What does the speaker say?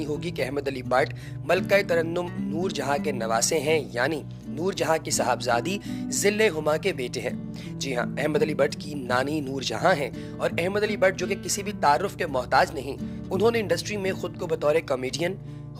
होगी कि अहमद अली बट मलका तरन्नुम नूर जहाँ के नवासे हैं यानी नूर जहाँ की साहबजादी जिले हुमा के बेटे हैं जी हाँ अहमद अली बट की नानी नूर जहाँ हैं और अहमद अली बट जो कि किसी भी तारफ़ के मोहताज नहीं उन्होंने इंडस्ट्री में खुद को बतौर कॉमेडियन